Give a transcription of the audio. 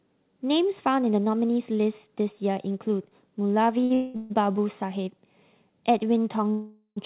names found in the nominees' list this year include Moulavi Babu Sahib Edwin Tong